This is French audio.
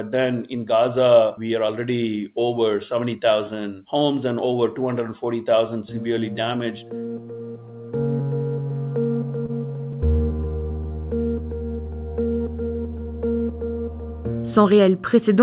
But then in Gaza, we are already over 70,000 homes and over 240,000 severely damaged. Sans réel précédent